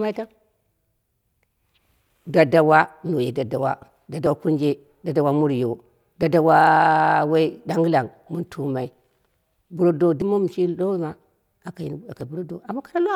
tumai tang, daddawa mɨnye daddawa, daddawa, kurje, daddawa muryo, daddawa woi dangɨlang miɔn tumai, burodok ɗɨm muum shi lona aka bɨndu amma kare lwa-